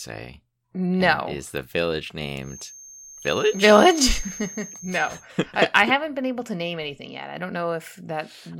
no is the village named village village no I, I, haven't been able to name anything yet i don't know if that